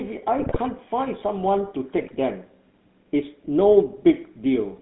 if I can't find someone to take them it's no big deal